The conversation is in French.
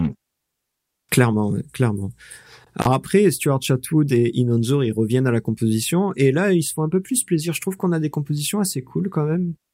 Mm. Clairement, clairement. Alors après, Stuart Chatwood et Inonzo, ils reviennent à la composition, et là, ils se font un peu plus plaisir. Je trouve qu'on a des compositions assez cool quand même.